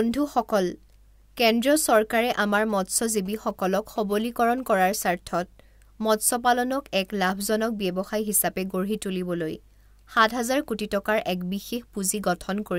বন্ধুসকল, কেন্দ্ৰীয় চৰকাৰে আমাৰ মৎস্যজীৱিসকলক সবলীকৰণ কৰাৰ স্বাৰ্থত মৎস্যপালনক এক লাভজনক ব্যৱসায় হিচাপে গঢ়ি তুলিবলৈ সাত হাজাৰ কোটি টকাৰ এক বিশেষ পূঁজি গঠন